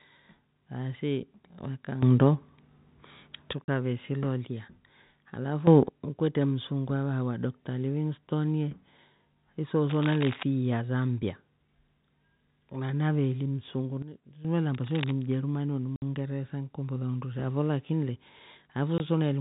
baasi wakanndo trukavesi lolya alafu kwetre msungu aweaawa dr living stone nsooso nalefiiya zambia na naveeli msungu ni- nva valeeamba sijui ni mjerumani oh ni muingeresa nkumbule undusha fo lakini le na fesooso aveeli